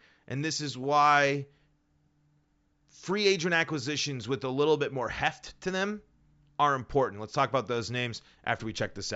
and this is why free agent acquisitions with a little bit more heft to them are important. Let's talk about those names after we check this